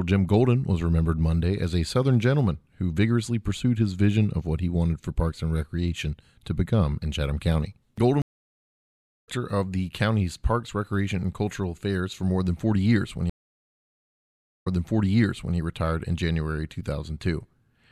Jim Golden was remembered Monday as a Southern gentleman who vigorously pursued his vision of what he wanted for Parks and Recreation to become in Chatham County. Golden director of the county's Parks, Recreation, and Cultural Affairs for more than 40 years when he retired in January 2002.